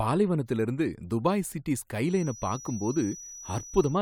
பாலைவனத்துலேர்ந்து Dubai city ஸ்கைலைன பாக்கும்போது அற்புதமா